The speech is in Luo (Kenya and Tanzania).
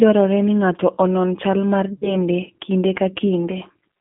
dwarore ni ng'ato onon chal mar dende kinde ka kinde?